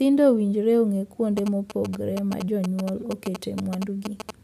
Nyithindo owinjore ong'ee kuonde mopogore ma jonyuol okete mwandugi.